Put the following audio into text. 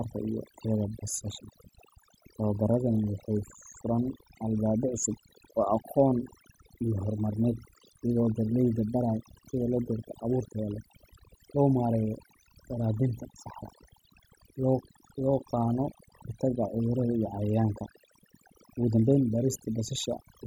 saarka iyo tayada basasha. Tababaradani waxay furaan albaabo cusub oo aqoon iyo horumarineed, iyaga oo beeraleyda baraya sida loo doorto abuur tayo leh, loo maareeyo waraabinta saxda ah, loogana hortago cudurrada iyo cayayaanka. Ugu dambayn, berista basasha